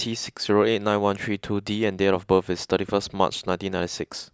T six zero eight nine one three two D and date of birth is thirty first March nineteen ninety six